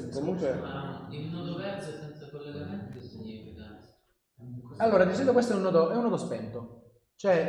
è il Comunque... Ma il nodo verde senza collegamenti che significa? Allora, di solito questo è un nodo, è un nodo spento. Cioè